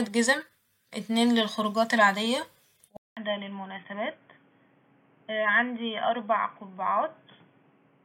جزم ، اتنين للخروجات العادية وواحدة للمناسبات ، عندي أربع قبعات